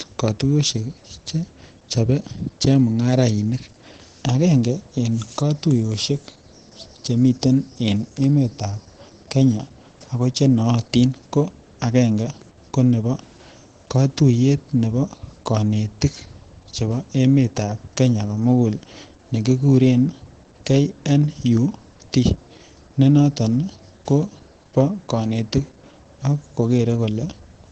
kotuyoshek kii chechobe chemungarainik. Agenge en kotuyoshek chemiten en emetab Kenya ko chenootin ko agenge ko nebo kotuye nebo konetik chebo emetab Kenya komungul nekikuren KNUT ne noton Nii ko bo konetik ak kokere kole